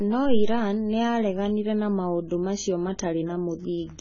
Noo Iran niyareganire na maundũ macio matari na muthingi.